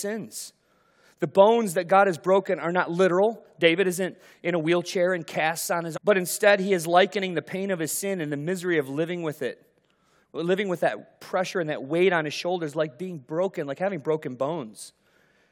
sins. The bones that God has broken are not literal. David isn't in a wheelchair and casts on his but instead he is likening the pain of his sin and the misery of living with it, living with that pressure and that weight on his shoulders, like being broken, like having broken bones.